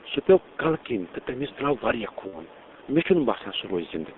سُہ پیو کلہٕ کِنۍ تہٕ تٔمس دراو واریاہ خون ۔ مےٚ چھنہٕ باسان سُہ روزِ زندہ ۔